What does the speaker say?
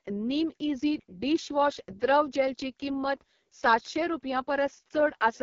निमईझी dishwash द्रव जॅलची किंमत सातशे रुपयां परस चड आसा?